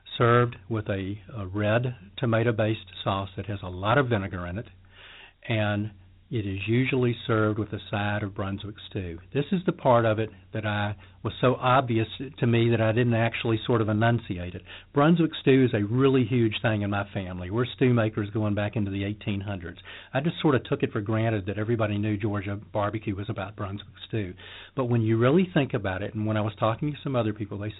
served with a, a red tomato based sauce that has a lot of vinegar in it. And it is usually served with a side of Brunswick stew. This is the part of it that I was so obvious to me that I didn't actually sort of enunciate it. Brunswick stew is a really huge thing in my family. We're stew makers going back into the 1800s. I just sort of took it for granted that everybody knew Georgia barbecue was about Brunswick stew. But when you really think about it, and when I was talking to some other people, they